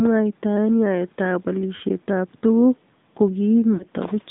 kokikimwaitae yaet ab alishet ab tukuk kokikimeto buch.